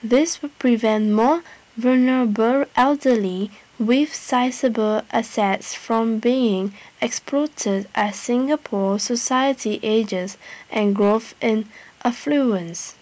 this will prevent more vulnerable elderly with sizeable assets from being exploited as Singapore society ages and grows in affluence